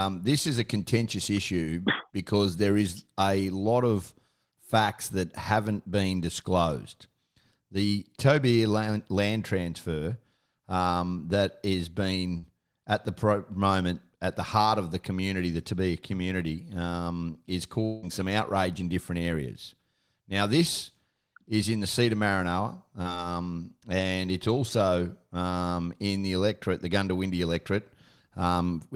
um, this is a contentious issue because there is a lot of facts that haven't been disclosed. The Toobeah land, land transfer um, that has been at the pro- moment at the heart of the community, the Toobeah community, um, is causing some outrage in different areas. Now, this is in the seat of Maranoa, um, and it's also um, in the electorate, the Goondiwindi electorate, um,